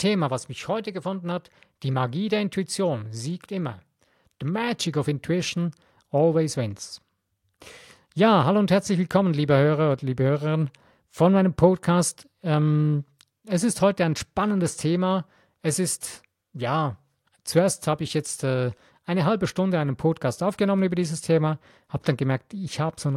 Thema, was mich heute gefunden hat, die Magie der Intuition siegt immer. The Magic of Intuition always wins. Ja, hallo und herzlich willkommen, liebe Hörer und liebe Hörerinnen von meinem Podcast. Ähm, es ist heute ein spannendes Thema. Es ist, ja, zuerst habe ich jetzt... Äh, eine halbe Stunde einen Podcast aufgenommen über dieses Thema, habe dann gemerkt, ich habe so ein